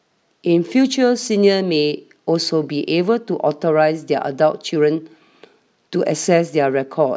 in future seniors may also be able to authorise their adult children to access their records